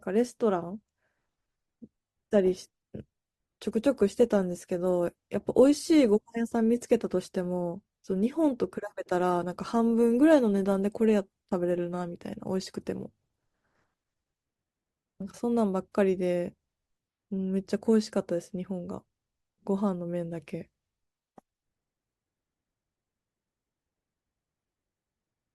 かレストラン行ったりし、ちょくちょくしてたんですけど、やっぱ美味しいご飯屋さん見つけたとしても、そう日本と比べたら、なんか半分ぐらいの値段でこれや食べれるな、みたいな、美味しくても。なんかそんなんばっかりで、うん、めっちゃ恋しかったです、日本が。ご飯の麺だけ。